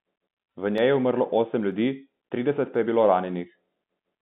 V njej je umrlo osem ljudi, trideset pa je bilo ranjenih.